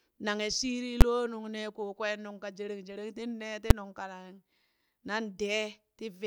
nanghe shiiri loo nungnee koo kween nungka jeren jereng tin nee ti nung kang na nan dee ti